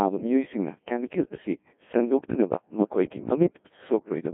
ꯃꯤꯑꯣꯏꯁꯤꯡꯅ ꯀꯦꯃꯤꯀꯦꯜ ꯑꯁꯤ ꯁꯟꯗꯣꯛꯇꯅꯕ ꯃꯈꯣꯌꯒꯤ ꯃꯃꯤꯠ ꯁꯣꯛꯂꯣꯢꯗꯕꯅꯤ